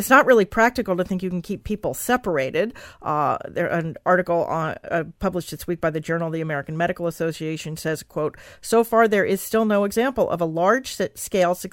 it's not really practical to think you can keep people separated. Uh, there, an article on, uh, published this week by the journal The American Medical Association says, quote, so far there is still no example of a large scale